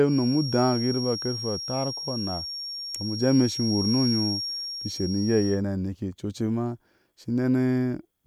unome u dáán shɔuckpe bi a kaŋfe a tar kɔanáá kami jé imeishi wur ni onyɔ i biki isher ni iyɛi iyɛi ni aneke ocuocek ma, ishi nɛne u